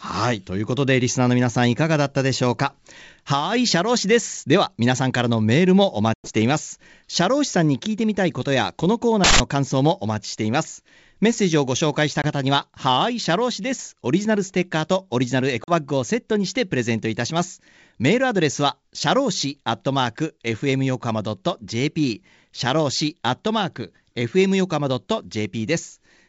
はいということでリスナーの皆さんいかがだったでしょうかはい社労士ですでは皆さんからのメールもお待ています社労士さんに聞いてみたいことやこのコーナーへの感想もお待ちしていますメッセージをご紹介した方には、はーい、シャロー氏です。オリジナルステッカーとオリジナルエコバッグをセットにしてプレゼントいたします。メールアドレスは、シャロー氏アットマーク、fmyokohama.jp、シャロー氏アットマーク、f m 横浜 k o h a m a j p です。